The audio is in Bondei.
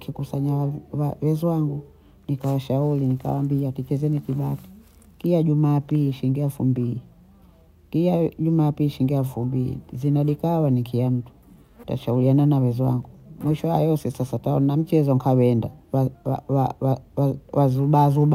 kikusanyavyo wa- weziwangu nkawashauri nikawaambia tucheze mkibati kiya jumapili shiyingi efu mbili kiya jumapiyi shiyingi efu mbili zinadikaho ni kiya mtu utashauriana na weziwangu mwisho wa yose sasa twaona mchezo nkawenda wa- wa- wa- wa- wazubaha zubaha,